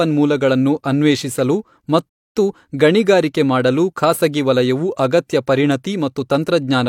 ಸಂಪನ್ಮೂಲಗಳನ್ನು ಅನ್ವೇಷಿಸಲು ಮತ್ತು ಗಣಿಗಾರಿಕೆ ಮಾಡಲು ಖಾಸಗಿ ವಲಯವು ಅಗತ್ಯ ಪರಿಣತಿ ಮತ್ತು ತಂತ್ರಜ್ಞಾನವನ್ನು